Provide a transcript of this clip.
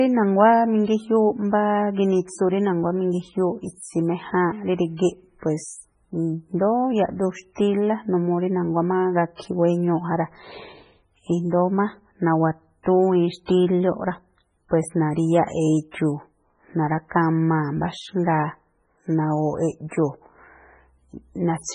na̱nguá mingíjiúú, mbá ginitsu rí na̱nguá mingíjiúúꞌ itsi̱méjáánꞌ rí rígíꞌ, pues índóó yaꞌduun xtílá, numuu rí na̱nguá má gakhi̱i̱ wéñuuꞌ ja rá. I̱ndóó má na̱wa̱túwiin xtílióꞌ rá, pues na̱ríyáꞌ edxu̱u̱, na̱rákamaa̱ mbáxngaa, nawooꞌ eꞌdxuu̱,